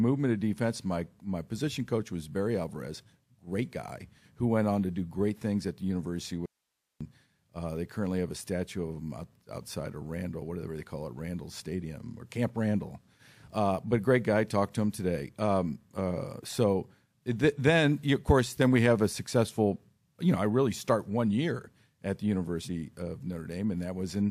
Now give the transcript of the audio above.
moved me to defense. My my position coach was Barry Alvarez, great guy who went on to do great things at the University of Uh, they currently have a statue of him out, outside of Randall, whatever they call it, Randall Stadium or Camp Randall. Uh, but great guy. Talked to him today. Um, uh, so th- then, of course, then we have a successful you know, I really start one year at the University of Notre Dame, and that was in